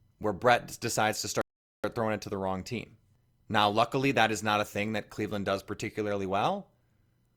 where Brett decides to start throwing it to the wrong team. Now, luckily, that is not a thing that Cleveland does particularly well.